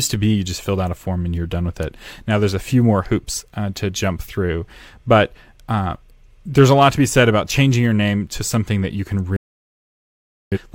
used to be you just filled out a form and you're done with it. Now there's a few more hoops uh, to jump through, but uh, there's a lot to be said about changing your name to something that you can really